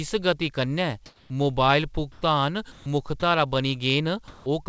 जिस गति कन्नै मोबाइल भुगतान मुक्ख धारा बनी गे न, ओह्